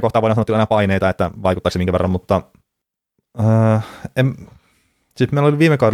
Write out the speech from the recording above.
kohtaa voidaan sanoa, että enää paineita, että vaikuttaako se minkä verran, mutta äh, en, siis meillä oli viime kaudella